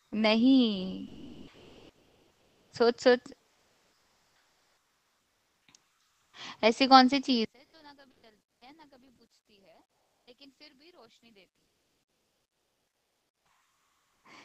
नहीं सोच सोच ऐसी कौन सी चीज़ है जो ना कभी जलती है ना कभी बुझती है लेकिन फिर भी रोशनी देती है